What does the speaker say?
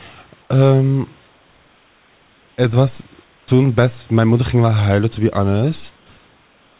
Ehm, het was toen best. Mijn moeder ging wel huilen, to be honest.